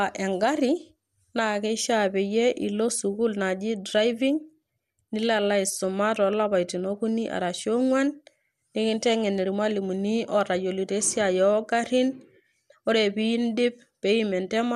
engari naa keishiaa nilo sukuul naji drving ,nilo alo aisuma tolapaitin okuni arshu ongwan ,nikintengen irmwalimuni otoyiolito esiaai ongarin ,ore pindip piim entemata